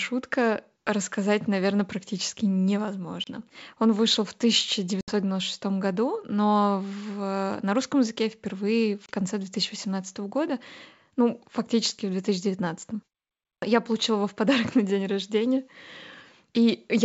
шутка» рассказать, наверное, практически невозможно. Он вышел в 1996 году, но в, на русском языке впервые в конце 2018 года, ну, фактически в 2019. я получила его в подарок на день рождения. И я